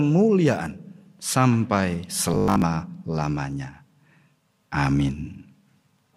kemuliaan sampai selama-lamanya. Amin.